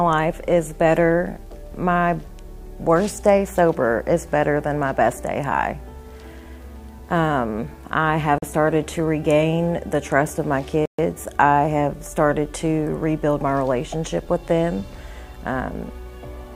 life is better my worst day sober is better than my best day high. Um, I have started to regain the trust of my kids. I have started to rebuild my relationship with them. Um,